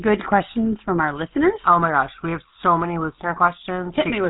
good questions from our listeners? Oh my gosh, we have so many listener questions. Hit to- me with